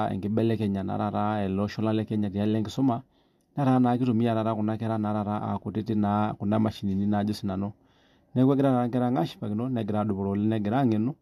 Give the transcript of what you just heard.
enkinelekenyata taata tialo enkisuma netaa naa kitumia Nkera ang aa kutiti Kuna mashinini neeku egira taata enkera ang ashipakino negira adupore negira ang'enu